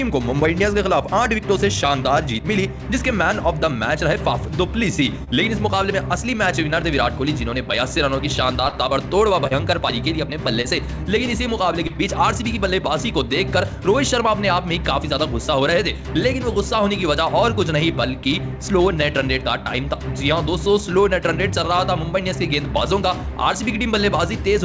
को मुंबई इंडियंस के खिलाफ आठ विकेटों से शानदार जीत मिली जिसके मैन ऑफ द मैच रहे फाफ दुप्लीसी लेकिन इस मुकाबले में असली मैच विनर थे विराट कोहली जिन्होंने बयासी रनों की शानदार ताबड़तोड़ व भयंकर पारी खेली अपने बल्ले से लेकिन इसी मुकाबले के बीच आरसीबी की बल्लेबाजी को देखकर रोहित शर्मा अपने आप में काफी ज्यादा गुस्सा हो रहे थे लेकिन वो गुस्सा होने की वजह और कुछ नहीं बल्कि स्लो नेट रन रेट का टाइम था जी हाँ दोस्तों स्लो नेट रन रेट चल रहा था मुंबई इंडियंस के गेंदबाजों का आरसीबी की टीम बल्लेबाजी तेज